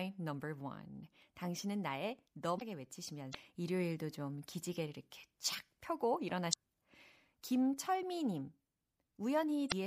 number one. 당신은 나의 number 외치시면서 일요일도 좀 기지개를 이렇게 착 펴고 일어나시면 김철미님, 우연히 귀에